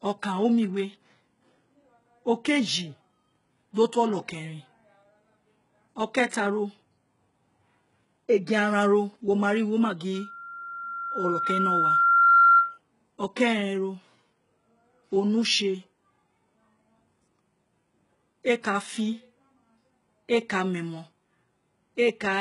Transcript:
okan o ma lioe, okeeyi di o to onokeren okei taro egin ara ro wo ma ri wo ma gin onokeren ē no wa okeren ro one use eē kafi ee ka run enio eē ka